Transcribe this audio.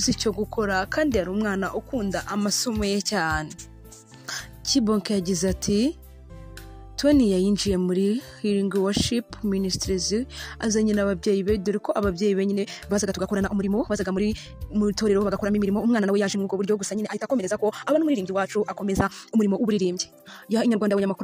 uzi icyo gukora kandi yari umwana ukunda amasomo ye cyane kibonke yagize ati toni yayinjiye muri healing worship ministries azanye n'ababyeyi be dore ko ababyeyi be nyine bazaga tugakorana umurimo bazaga muri mu itorero bagakoramo imirimo umwana nawe yaje mu ubwo buryo gusa nyine ahita akomereza ko aba n'umuririmbyi wacu akomeza umurimo w'uburirimbyi inyarwanda yabonye amakuru